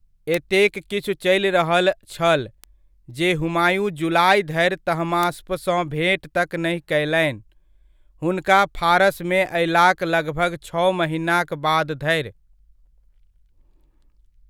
एतेक किछु चलि रहल छल, जे हुमायूँ जुलाइ धरि तहमास्पसँ भेट तक नहि कयलनि, हुनका फारसमे अयलाक लगभग छओ महिनाक बाद धरि।